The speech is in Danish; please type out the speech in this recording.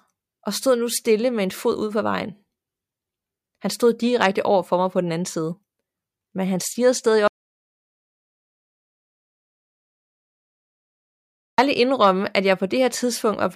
og stod nu stille med en fod ud på vejen. Han stod direkte over for mig på den anden side. Men han stirrede stadig ærligt indrømme, at jeg på det her tidspunkt var